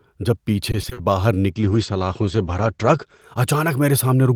جب پیچھے سے باہر نکلی ہوئی سلاخوں سے بھرا ٹرک اچانک میرے سامنے رک